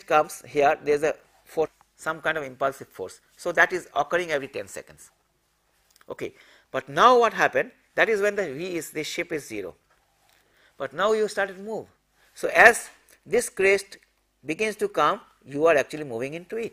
comes here, there is a force some kind of impulsive force. So, that is occurring every 10 seconds. Okay. But now what happened, that is when the V is, this shape is 0, but now you started move. So, as this crest begins to come, you are actually moving into it.